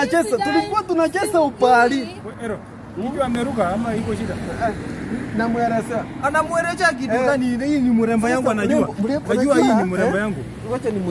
tunacheza, tulikuwa tunacheza upali ero hiyo ameruka ama iko shida? Eh, Namwelezea. Anamwelezea kitu eh, gani? Hii ni mrembo yangu anajua. anajua hii ni eh? mrembo yangu. Wacha